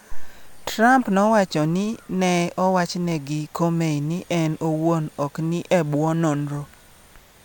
Trump nowacho ni ne owachne gi Comey ni en owuon ok ni e bwo nonro,